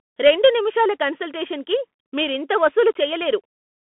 రెండు నిముషాల కన్సల్టేషన్కి మీరింత వసూలు చెయ్యలేరు!